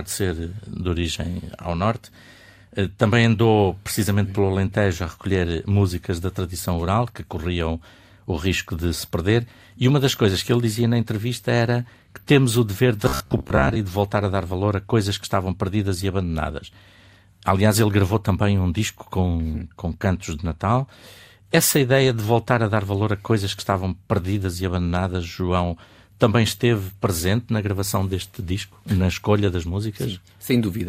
de ser de origem ao norte. Eh, também andou precisamente pelo Alentejo a recolher músicas da tradição oral que corriam o risco de se perder. E uma das coisas que ele dizia na entrevista era que temos o dever de recuperar e de voltar a dar valor a coisas que estavam perdidas e abandonadas. Aliás, ele gravou também um disco com, com cantos de Natal. Essa ideia de voltar a dar valor a coisas que estavam perdidas e abandonadas, João, também esteve presente na gravação deste disco, na escolha das músicas? Sim, sem dúvida.